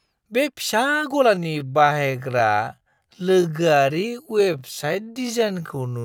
बे फिसा-गलानि बाहायग्रा लोगोआरि वेबसाइट डिजाइनखौ